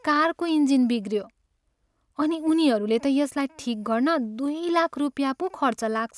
कारको इन्जिन बिग्रियो अनि उनीहरूले त यसलाई ठिक गर्न दुई लाख रुपियाँ पो खर्च लाग्छ